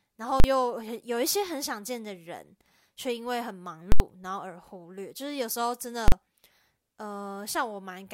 然后又有一些很想见的人，却因为很忙碌，然后而忽略，就是有时候真的。呃，像我蛮